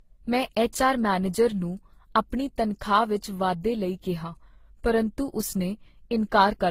ਮੈਂ H R manager ਨੂੰ ਆਪਣੀ ਤਨਖ਼ਾਹ ਵਿੱਚ ਵਾਧੇ ਲਈ ਕਿਹਾ ਪਰੰਤੂ ਉਸਨੇ ਇਨਕਾਰ ਕਰ